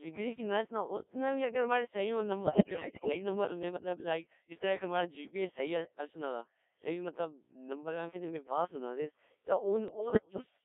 ڈگری کناآس نا اتنا وی ماڑے اگر سہی نمبر ہونے لائک ماڑا جی پی اے سہی اچھنا سا سہی مطلب نمبرا کہ میں پاس ہونا ,ساس تا اس